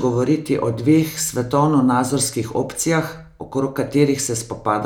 govoriti o dveh svetovnonazorskih opcijah, okrog katerih se spopadata?